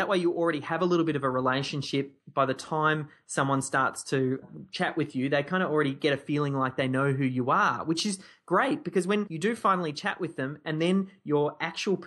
that way you already have a little bit of a relationship. By the time someone starts to chat with you, they kind of already get a feeling like they know who you are, which is great because when you do finally chat with them and then your actual